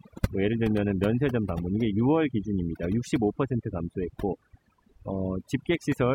뭐 예를 들면은 면세점 방문 이게 6월 기준입니다. 65% 감소했고 어, 집객 시설,